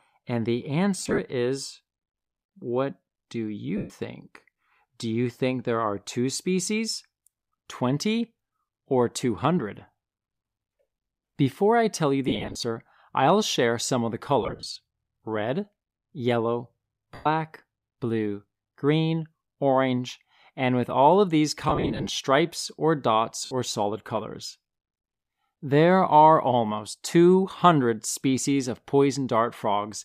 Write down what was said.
and the answer is what do you think? Do you think there are two species, 20, or 200? Before I tell you the answer, I'll share some of the colors red, yellow, black, blue, green, orange, and with all of these coming in stripes or dots or solid colors. There are almost 200 species of poison dart frogs,